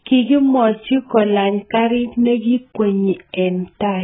kikimwoch kolany karit ne kiikenyi eng tai